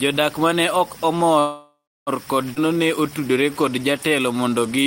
jodak mane ok omor kod timno ne otudore kod jotelo mondo